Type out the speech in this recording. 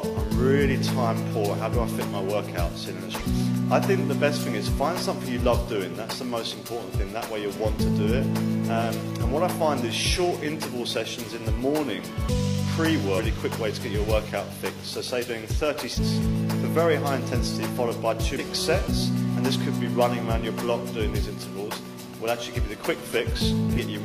I'm really time poor. How do I fit my workouts in a life? I think the best thing is find something you love doing. That's the most important thing. That way you will want to do it. Um, and what I find is short interval sessions in the morning pre-work really quick way to get your workout fixed. So say doing 30 seconds for very high intensity followed by two six sets, and this could be running around your block doing these intervals, will actually give you the quick fix, give get you